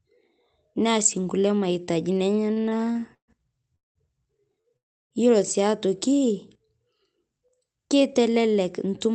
neas nkulee maitajini enyena. Iyeloo sii aitokii keitelelek